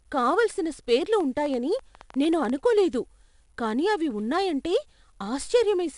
కావలసిన స్పేర్లు ఉంటాయని నేను అనుకోలేదు కానీ అవి ఉన్నాయంటే ఆశ్చర్యమేసింది.